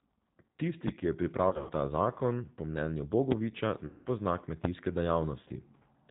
Tisti, ki je pripravljal ta zakon, po mnenju Bogoviča pozna kmetijske dejavnosti.